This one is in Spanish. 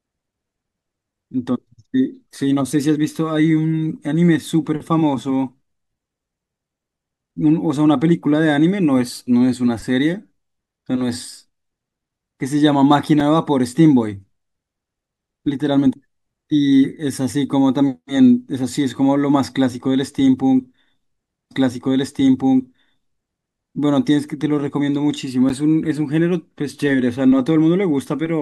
Entonces, sí, sí, no sé si has visto, hay un anime súper famoso, un- o sea, una película de anime, no es, no es una serie, o sea, no es, que se llama Máquina de Vapor, Steam Boy, literalmente. Y es así como también, es así, es como lo más clásico del steampunk. Bueno, tienes que, te lo recomiendo muchísimo, es un, es un género, pues, chévere, o sea, no a todo el mundo le gusta,